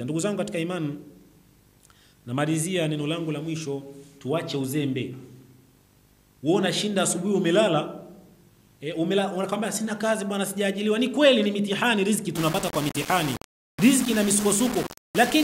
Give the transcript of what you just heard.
Ndugu zangu katika imani, namalizia neno langu la mwisho, tuache uzembe. Wewe unashinda asubuhi umelala E, eh, unakwambia sina kazi bwana, sijaajiliwa. Ni kweli, ni mitihani, riziki tunapata kwa mitihani, riziki na misukosuko, lakini